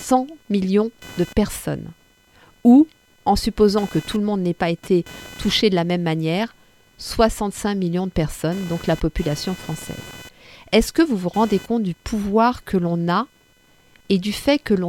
millions de personnes. Ou, en supposant que tout le monde n'ait pas été touché de la même manière, 65 millions de personnes, donc la population française. Est-ce que vous vous rendez compte du pouvoir que l'on a et du fait que l'on